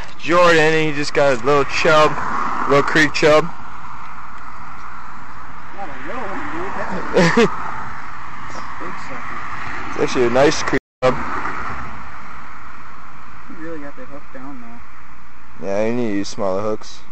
Jordan, and he just got a little chub, little creek chub. Got a little one, dude. big sucker. It's actually a nice creek chub. You really got that hook down, though. Yeah, you need to use smaller hooks.